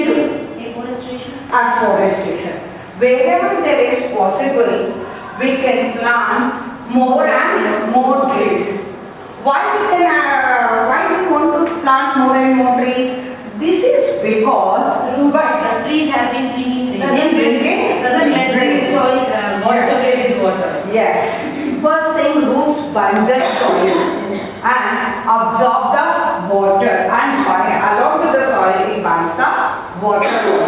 do? Afforestation. Afforestation. Wherever there is possible, we can plant more more trees. Why we can, uh, why we want to plant more and more trees? This is because roots uh, trees have been bringing trees. In bringing, doesn't let the soil uh, yes. with water. Yes. First thing, roots bind the soil and absorb the water, and by along with the soil, it binds the water loss